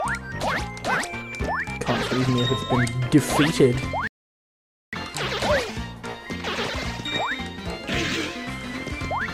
Can't freeze me if it's been defeated.